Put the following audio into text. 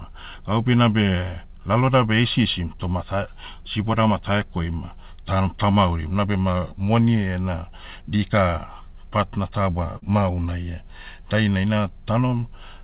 gaube ina beh, laloda beisihisim, toma ta- siboda ma tahekoim ma, ta- tamaurim. Unabema, moni ena, dika, part na ta ba- ma unaia. Dainai na, tanohom,